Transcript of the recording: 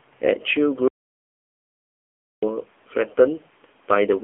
at Chew Group were flattened by the